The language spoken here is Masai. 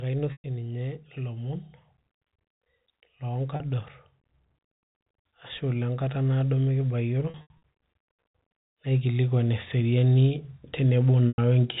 ekainosie ninye ilomon loonkadorr arashu ile nkata naado mikibayioro naikilikuan eseriani tenebo naa wenkishia